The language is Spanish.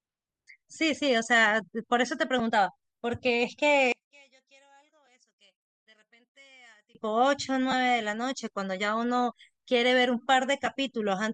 Sí, sí, o sea, por eso te preguntaba, porque es que es que yo quiero algo eso, que de repente a tipo 8 o 9 de la noche, cuando ya uno quiere ver un par de capítulos antes